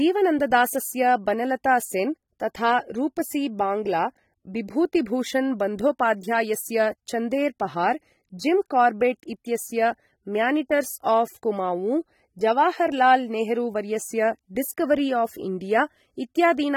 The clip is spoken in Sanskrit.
जीवनन्ददासस्य बनलता सेन्, तथा रूपसी बाङ्ग्ला, बिभूतिभूषण बन्द्योपाध्यायस्य चन्देर् पहार, जिम् कार्बेट् इत्यस्य म्यानीटर्स् आफ् कुमावूँ, जवाहरलाल् नेहरू वर्यस्य डिस्कवरी आफ् इण्डिया इत्यादीनां